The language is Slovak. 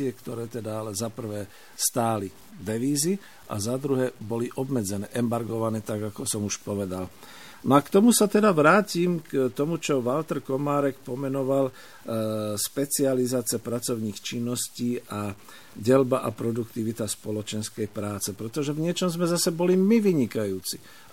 ktoré teda ale za prvé stáli devízy a za druhé boli obmedzené, embargované, tak ako som už povedal. No a k tomu sa teda vrátim, k tomu, čo Walter Komárek pomenoval e, specializácia pracovných činností a delba a produktivita spoločenskej práce, pretože v niečom sme zase boli my vynikajúci.